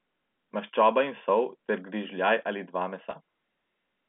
Maščoba in sol ter grižljaj ali dva mesa.